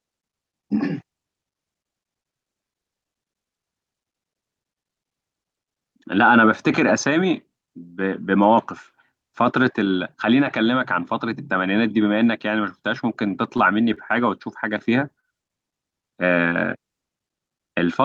لا انا بفتكر اسامي ب... بمواقف فتره ال... خليني اكلمك عن فتره الثمانينات دي بما انك يعني ما شفتهاش ممكن تطلع مني بحاجه وتشوف حاجه فيها آه الفتره